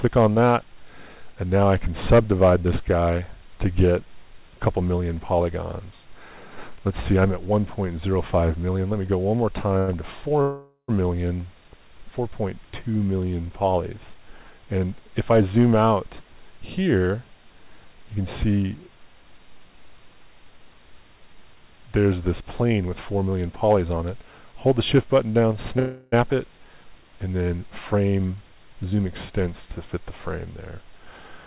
Click on that, and now I can subdivide this guy to get a couple million polygons. Let's see, I'm at 1.05 million. Let me go one more time to 4 million, 4.2 million polys. And if I zoom out here, you can see there's this plane with 4 million polys on it. Hold the shift button down, snap it, and then frame zoom extents to fit the frame there.